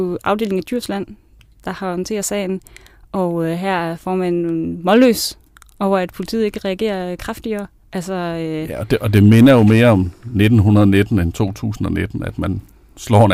jo afdelingen af Djursland, der håndteret sagen, og øh, her er formanden målløs over, at politiet ikke reagerer kraftigere. Altså, øh, ja, og det, og det minder jo mere om 1919 end 2019, at man slår en